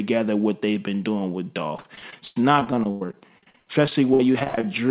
together what they've been doing with Dolph. It's not gonna work. Especially when you have